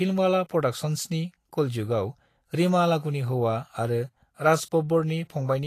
फिल्मवाला प्र'डाक्शंसनि कलयुगआव रीमा लागूनि हौवा आरो राज बाब्बरनि फंबायनि